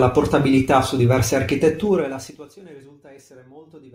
la portabilità su diverse architetture la situazione risulta essere molto